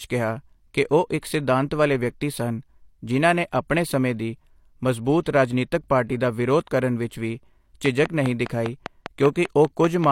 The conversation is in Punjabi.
ਕਿਹਾ ਕਿ ਉਹ ਇੱਕ ਸਿਧਾਂਤ ਵਾਲੇ ਵਿਅਕਤੀ ਸਨ, ਜਿਨ੍ਹਾਂ ਨੇ ਆਪਣੇ ਸਮੇਂ ਦੀ ਮਜ਼ਬੂਤ ਰਾਜਨੀਤਿਕ ਪਾਰਟੀ ਦਾ ਵਿਰੋਧ ਕਰਨ ਵਿੱਚ ਵੀ ਝਿਝਕ ਨਹੀਂ ਦਿਖਾਈ, ਕਿਉਂਕਿ ਉਹ ਕੁੱਝ